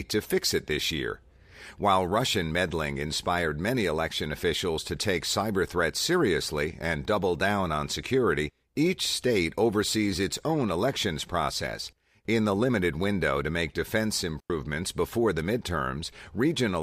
to fix it this year. While Russian meddling inspired many election officials to take cyber threats seriously and double down on security, each state oversees its own elections process. In the limited window to make defense improvements before the midterms, regional